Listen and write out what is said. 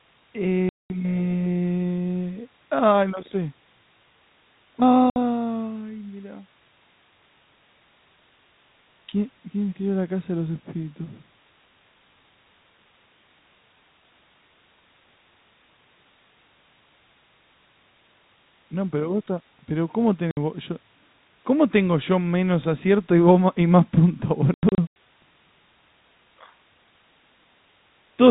eh, ay, no sé. Ay, mira. ¿Quién, quién escribió La Casa de los Espíritus? No, pero vos está, pero ¿cómo tenés vos- yo, cómo tengo yo menos acierto y vos ma- y más puntos, boludo? Todo